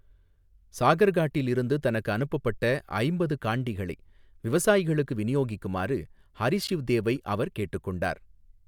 சாகர்காட்டில் இருந்து தனக்கு அனுப்பப்பட்ட ஐம்பது காண்டிகளை விவசாயிகளுக்கு விநியோகிக்குமாறு ஹரி ஷிவ்தேவை அவர் கேட்டுக் கொண்டார்.